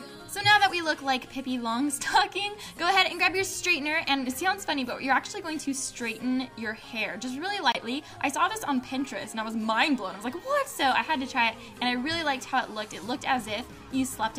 look like Pippi Longstocking, go ahead and grab your straightener, and it sounds funny, but you're actually going to straighten your hair, just really lightly. I saw this on Pinterest, and I was mind blown. I was like, what? So I had to try it, and I really liked how it looked. It looked as if you slept